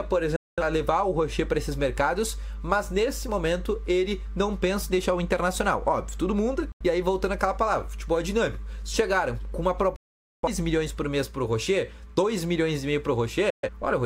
por exemplo, para levar o Rocher para esses mercados, mas nesse momento ele não pensa em deixar o Internacional. Óbvio, todo mundo, e aí voltando àquela palavra, futebol é dinâmico. Chegaram com uma proposta 2 milhões por mês para o Rocher, 2 milhões e meio para o Rocher, Olha, o